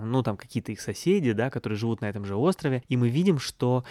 ну, там какие-то их соседи, да, которые живут на этом же острове, и мы видим, что